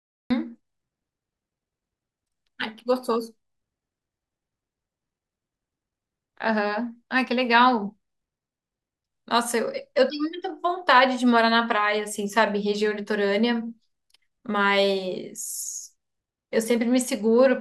Uhum. Ai, que gostoso. Aham. Ai, que legal. Nossa, eu, eu tenho muita vontade de morar na praia, assim, sabe? Região litorânea, mas eu sempre me seguro